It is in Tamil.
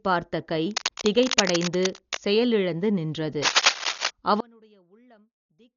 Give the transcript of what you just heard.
பார்த்த கை, திகைப்படைந்து, செயலிழந்து நின்றது அவனுடைய உள்ளம்,